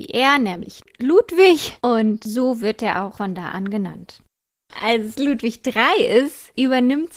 wie er, nämlich Ludwig. Und so wird er auch von da an genannt. Als Ludwig III ist, übernimmt